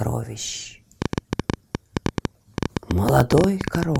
сокровищ. «Молодой король»,